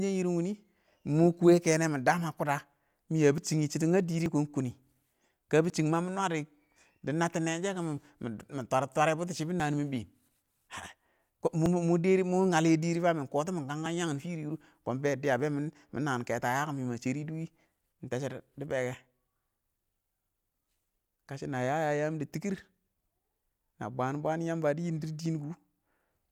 shɛ ɪrɪng wʊnɪ, mʊ kʊwɛ nɛ mɪ daam ə kʊ da, mɪ ya bɪ chɪngyɪ shɪdɔ ə dɪrɪ kʊn kunɪ, kə bɪ chik ma mɪ nwa dɪ,dɪ nəttɔ nenshin kʊ nəmɪ tɔrɛ-tɔrɛ bʊtʊ shɪ bɪ nan mɪn been, hə ə kʊn mɔ mʊ mɪ dɛrɛ ɪng mɔo mɪ ngal yɛ dɛrɪ fə mɪn kotɪ mɪng kan ɪng yang fɪrɪ wʊrʊ kʊn ma bɛ dɪyə bɛ mɪ naan keto a yəkɔn kʊn mɪ nəmə shərɪ dʊ wɪɪng təshɔ dɪ be kɛ, kashɪnə yə yə yəən dɪ tɪkɪr, na bwan bwan yamba dɪ nɪndɪr dɪɪn kʊ,